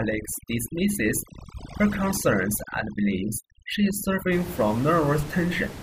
Alex dismisses her concerns and believes she is suffering from nervous tension.